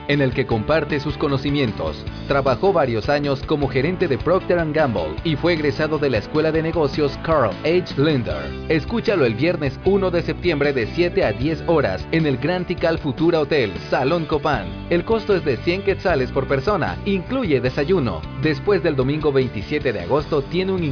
en el que comparte sus conocimientos. Trabajó varios años como gerente de Procter Gamble y fue egresado de la Escuela de Negocios Carl H. Linder. Escúchalo el viernes 1 de septiembre de 7 a 10 horas en el Grand Tical Futura Hotel, Salón Copán. El costo es de 100 quetzales por persona, incluye desayuno. Después del domingo 27 de agosto tiene un un